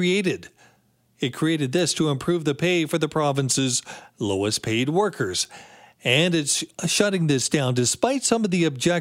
created. It created this to improve the pay for the province's lowest paid workers. And it's shutting this down despite some of the